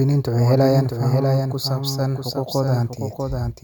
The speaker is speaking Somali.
Muwaadiniintu waxay helayaan faham ku saabsan xuquuqdooda hantiyeed.